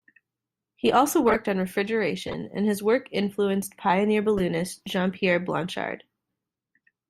He also worked on refrigeration, and his work influenced pioneer balloonist Jean-Pierre Blanchard.